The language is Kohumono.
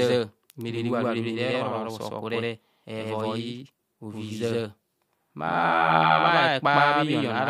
heviza rimere hubharu reme re robharo so kure hevoi oviza bha bha hekpa bhiyon